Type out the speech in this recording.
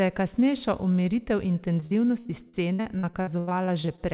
je kasnejša umiritev intenzivnosti scene nakazovala že prej?